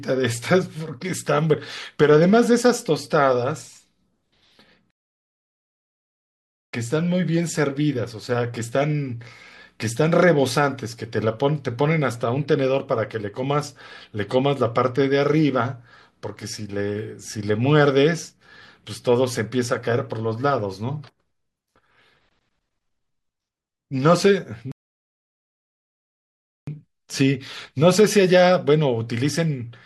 de estas porque están hambre. Pero además de esas tostadas, que están muy bien servidas, o sea, que están que están rebosantes, que te la pon- te ponen hasta un tenedor para que le comas, le comas la parte de arriba, porque si le, si le muerdes, pues todo se empieza a caer por los lados, ¿no? No sé, sí, no sé si allá, bueno, utilicen